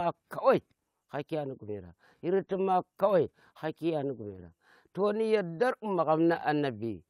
kawaii ha ki ya ni guma yirti ma kawai hakiya ni gumera yardar annabi